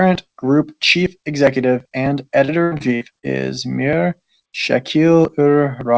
current Group Chief Executive and Editor-in-Chief is Mir Shakil-ur-Rahman.